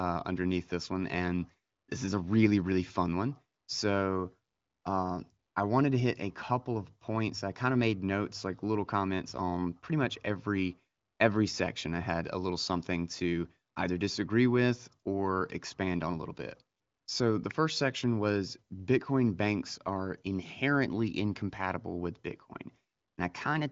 uh, underneath this one, and this is a really, really fun one. So um, I wanted to hit a couple of points. I kind of made notes, like little comments on pretty much every every section. I had a little something to either disagree with or expand on a little bit. So the first section was Bitcoin banks are inherently incompatible with Bitcoin. And I kind of